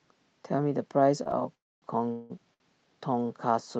tell me the price of kong Tonkatsu